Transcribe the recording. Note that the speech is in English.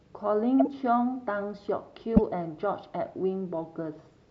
Colin Cheong Tan Siak Kew and George Edwin Bogaars